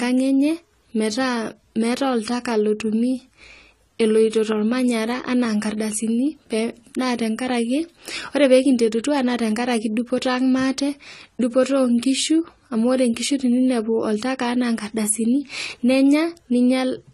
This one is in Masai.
nkang enye metaa meatae oltaka otumi eloto to ilmanyar anaa i nkardasini naa tengaraki ore piikinterutua naa tengaraki dupoto aang' maate, dupoto onkishu amu ore inkishu teneinepu oltaka anaa nenya neinyal